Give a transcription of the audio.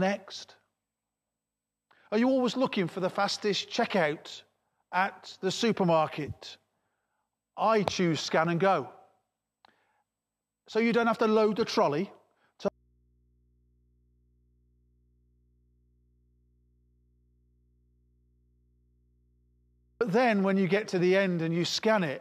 next? Are you always looking for the fastest checkout at the supermarket? I choose scan and go. So you don't have to load the trolley, to But then when you get to the end and you scan it,